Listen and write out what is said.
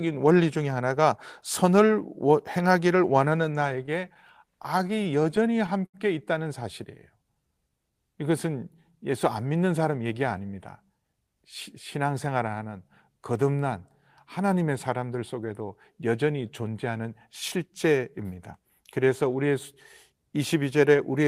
원리 중에 하나가 선을 행하기를 원하는 나에게 악이 여전히 함께 있다는 사실이에요. 이것은 예수 안 믿는 사람 얘기 아닙니다. 신앙생활 하는 거듭난 하나님의 사람들 속에도 여전히 존재하는 실제입니다. 그래서 우리의 22절에 우리의